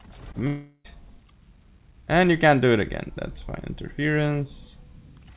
Commit. And you can't do it again. That's fine. Interference.